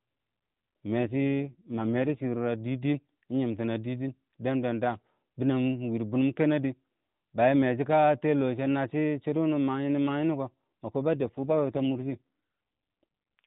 mɛ shɪ mə mɛdʊ shɪrr ə dɪ dɪɪn,ɪng yɪmtɪn ə dɪɪ dɪɪn dɛn bɛɛn dəə, bɪnɛng ɪng wɪɪ dɪ bʊnʊn kənədɪ bə yɛ mɛshɪ ɪng kə tɛlɔɔshɪ ə nəə shɪ shɪdʊ wʊnʊ məngyɪnɪ məngyɪnɪ kɔ, mə kɔɔ bə dɛb fʊʊ bə yɔɔn ə mʊrshɪ